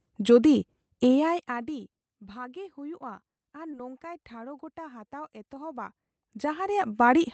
ᱡᱩᱫᱤ ᱮ ᱟᱭ ᱟᱹᱰᱤ ᱵᱷᱟᱜᱮ ᱦᱩᱭᱩᱜᱼᱟ ᱟᱨ ᱱᱚᱝᱠᱟᱭ ᱴᱷᱟᱲᱚᱜᱚᱴᱟ ᱦᱟᱛᱟᱣᱮ ᱮᱛᱚᱦᱚᱵᱼᱟ ᱡᱟᱦᱟ ᱨᱮᱭᱟᱜ ᱵᱟᱹᱲᱤᱡ